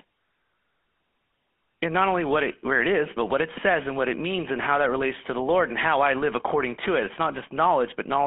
And not only what it where it is, but what it says and what it means and how that relates to the Lord and how I live according to it. It's not just knowledge, but knowledge